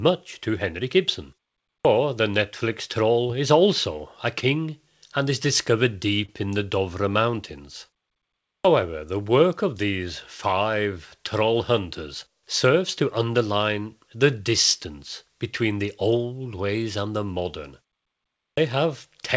much to Henrik Ibsen, for the Netflix troll is also a king and is discovered deep in the Dovre Mountains. However, the work of these five troll hunters serves to underline the distance between the old ways and the modern. They have